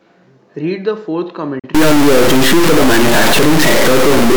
read the fourth commentary on the urgency for the manufacturing sector to embrace